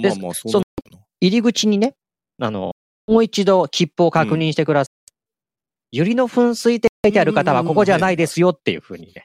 で、まあまあその入り口にね、あの、う一度切符を確認してくだ百合の噴水っててある方はここじゃないですよっていうふうにね、